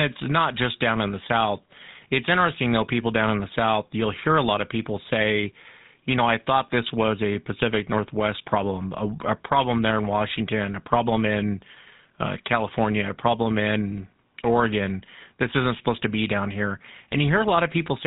it's not just down in the South. It's interesting, though, people down in the South, you'll hear a lot of people say, you know, I thought this was a Pacific Northwest problem, a, a problem there in Washington, a problem in uh, California, a problem in Oregon. This isn't supposed to be down here. And you hear a lot of people say